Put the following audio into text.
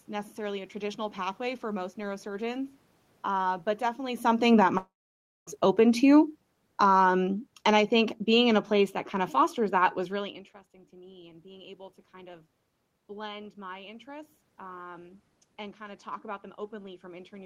necessarily a traditional pathway for most neurosurgeons, uh, but definitely something that my open to. Um, and I think being in a place that kind of fosters that was really interesting to me and being able to kind of blend my interests um, and kind of talk about them openly from intern year